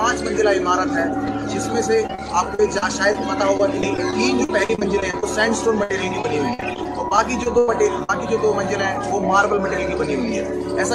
पाँच मंजिला इमारत है जिसमें से आपको ये शायद पता होगा कि नहीं तीन जो पहली मंजिलें हैं वो सैंड स्टोन मटेरियल की बनी हुई है और बाकी जो दो मटेरियल बाकी जो दो मंजिलें हैं वो मार्बल मटेरियल की बनी हुई है ऐसा